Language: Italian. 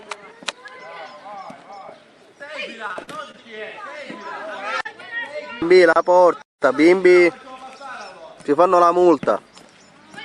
Bimbi la porta, bimbi, ci fanno la multa.